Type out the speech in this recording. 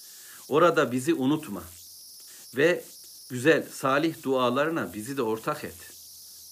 orada bizi unutma ve güzel salih dualarına bizi de ortak et